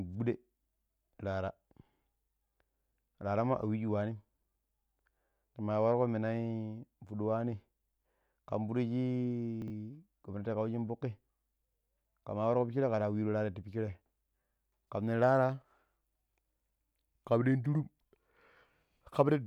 gbede, rara. Rarama a weji waanim. Kama waroko mina pidi waami kan pidi shi gobnati kaujin fokki, ka ma waro pisharai kara wuru raara ti pishari. Kam nin rara, kam nin turum kamnin